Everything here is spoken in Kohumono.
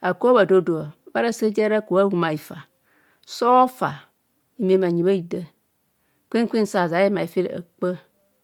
hakubho bhado don bharace ja ahura ba kubho bha bumei ita sa ofar himeme anyi bha haida kwen kwen sa azena ara bhimai firee sa akpa.